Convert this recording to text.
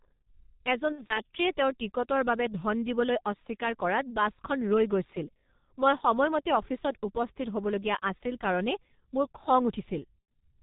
এজন যাত্ৰীয়ে তেওঁৰ টিকটৰ বাবে ধন দিবলৈ অস্বীকাৰ কৰাত বাছখন ৰৈ গৈছিল। মই সময়মতে অফিচত উপস্থিত হ'বলগীয়া আছিল কাৰণে মোৰ খং উঠিছিল।